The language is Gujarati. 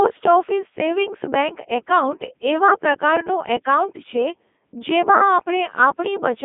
post office savings bank account એવા પ્રકારનું એકાઉન્ટ છે જેમાં આપણે આપણી